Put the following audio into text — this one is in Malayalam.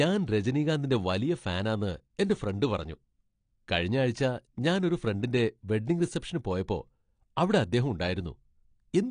ഞാൻ രജനികാന്തിന്റെ വലിയ ഫാനാന്ന് എൻ്റെ ഫ്രണ്ട് പറഞ്ഞു. കഴിഞ്ഞ ആഴ്ച, ഞാൻ ഒരു ഫ്രണ്ടിന്റെ വെഡിംഗ് റിസപ്ഷന് പോയപ്പോ അവിടെ അദ്ദേഹം ഉണ്ടായിരുന്നു. എന്തു